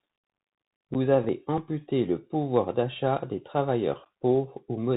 Vous avez amputé le pouvoir d’achat des travailleurs pauvres ou